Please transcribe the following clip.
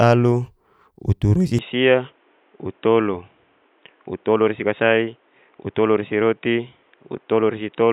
uturusisia, utolo, utolorasikasai, utolusariroti, utolurasitolu,